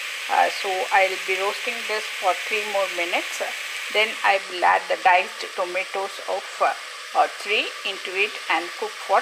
uh, so I will be roasting this for 3 more minutes. Then I will add the diced tomatoes of uh, 3 into it and cook for